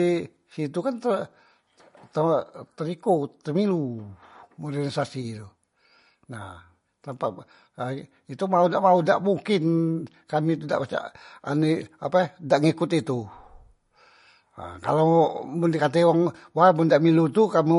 di situ kan jadi ter terikot termilu moderen sasi tu, nah tanp itu mau dak mau dak mungkin kami tu dak pacak anu ape dak ngikut itu, nah kalu man di kate wong wa dak milu tu kamu